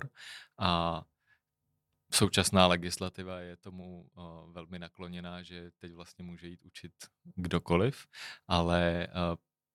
a současná legislativa je tomu eh, velmi nakloněná, že teď vlastně může jít učit kdokoliv, ale